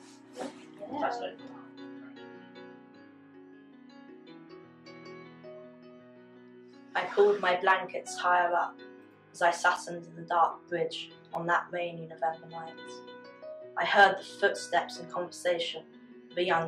Fantastic. I pulled my blankets higher up as I sat under the dark bridge on that rainy November night. I heard the footsteps and conversation of a young